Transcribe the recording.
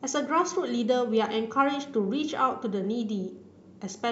as a grassroots leader we are encouraged to reach out to the needy especially